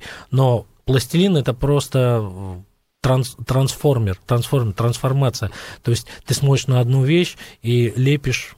Но пластилин это просто э, транс, трансформер, трансформ, трансформация. То есть ты смотришь на одну вещь и лепишь,